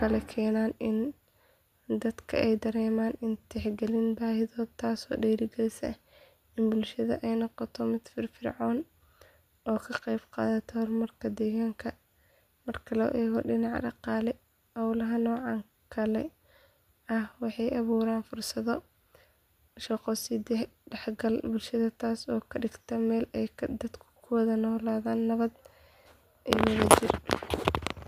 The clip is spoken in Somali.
kale keenaan in dadka ay dareemaan in la tixgelinayo baahidooda taasoo dhiirrigelisa in bulshada ay noqoto mid firfircoon oo ka qaybqaadata horumarka deegaanka marka la eego dhinaca dhaqaale hawlaha noocan oo kale ah waxay abuuraan fursado shaqo iyo is dhexgal bulshada taas oo ka dhigta meel ay dadku ku wada noolaadaan nabad iyo wadajir.